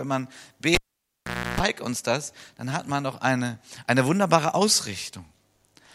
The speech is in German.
wenn man betet, zeig uns das, dann hat man doch eine, eine wunderbare Ausrichtung